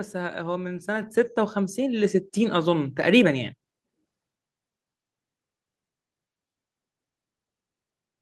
بس ه- هو من سنة 56 ل 60 اظن تقريبا يعني